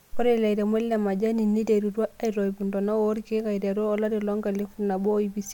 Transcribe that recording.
Ore ilairemok lemajani neiterutua aitoip ntona orkiek aiteru olari lenkalifu nabo oiip isiet